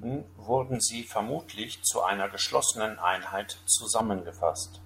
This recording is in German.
wurden sie vermutlich zu einer geschlossenen Einheit zusammengefasst.